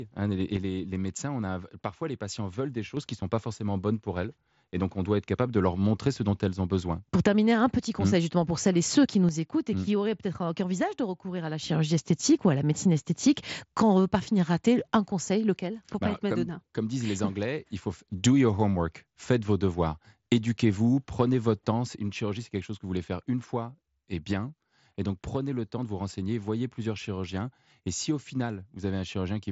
Hein, et les, médecins, on a, parfois les patients veulent des choses qui ne sont pas forcément bonnes pour elles. Et donc, on doit être capable de leur montrer ce dont elles ont besoin. Pour terminer, un petit conseil mmh. justement pour celles et ceux qui nous écoutent et mmh. qui auraient peut-être aucun visage de recourir à la chirurgie esthétique ou à la médecine esthétique, quand on ne veut pas finir raté, un conseil, lequel Pour bah, pas être Madonna. Comme, comme disent les Anglais, il faut do your homework, faites vos devoirs, éduquez-vous, prenez votre temps. Une chirurgie, c'est quelque chose que vous voulez faire une fois et bien. Et donc prenez le temps de vous renseigner, voyez plusieurs chirurgiens. Et si au final vous avez un chirurgien qui